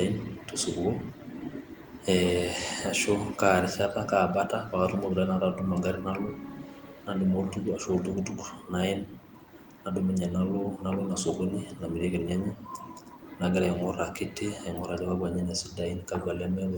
tosupuko. Eh ashu karishata kabata patumoki tataata atuuno garrin nalo, nadumu ashu oltukutuk naen. Nadumunye nalo inasokoni namirieki irnyanya, nagira aing'or akiti aing'or ajo kakwa nyanya sidain, kakwa lemeeta